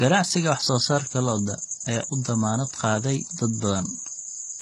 Ganacsiga wax soo saarka lo'da ayaa u dammaanad qaaday dad badan.